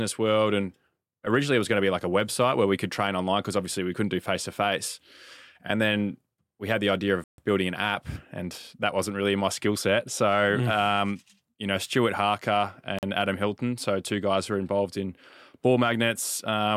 world, and originally it was going to be like a website where we could train online because obviously we couldn't do face to face, and then we had the idea of building an app, and that wasn't really my skill set, so. Mm. Um, you know, Stuart Harker and Adam Hilton, so two guys who are involved in ball magnets. Um,